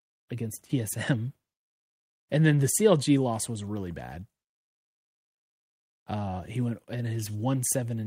against TSM. And then the CLG loss was really bad. Uh, he went and his one seven and